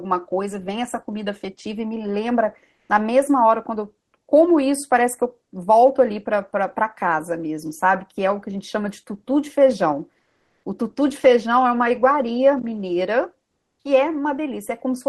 alguma coisa, vem essa comida afetiva e me lembra na mesma hora quando eu como isso, parece que eu volto ali para para casa mesmo, sabe? Que é o que a gente chama de tutu de feijão. O tutu de feijão é uma iguaria mineira que é uma delícia. É como se